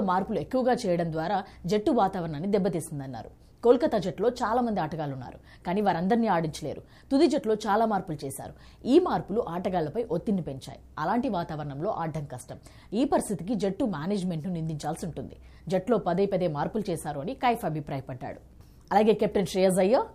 మార్పులు ఎక్కువగా చేయడం ద్వారా జట్టు వాతావరణాన్ని దెబ్బతీసిందన్నారు కోల్కతా జట్టులో చాలామంది ఆటగాళ్ళు ఉన్నారు కానీ వారందరినీ ఆడించలేరు తుది జట్టులో చాలా మార్పులు చేశారు ఈ మార్పులు ఆటగాళ్లపై ఒత్తిడిని పెంచాయి అలాంటి వాతావరణంలో ఆడడం కష్టం ఈ పరిస్థితికి జట్టు మేనేజ్మెంట్ను నిందించాల్సి ఉంటుంది జట్టులో పదే పదే మార్పులు చేశారు అని కైఫ్ అభిప్రాయపడ్డాడు అలాగే కెప్టెన్ శ్రేయస్ అయ్యో